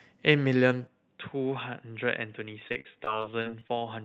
eight million two hundred and twenty six thousand four hundred and